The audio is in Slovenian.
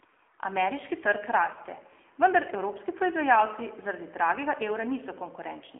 Ameriški trg raste, vendar evropski proizvajalci zaradi dragega evra niso konkurenčni.